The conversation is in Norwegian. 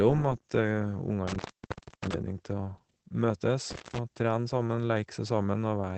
om, at ungene anledning til å møtes og trene sammen, leik seg sammen og vær